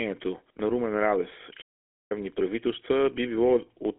на Румен Радев служебни правителства би било от